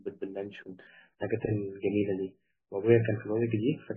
بيض باللانشون الحاجات الجميله دي وابويا كان في الواد الجديد فكان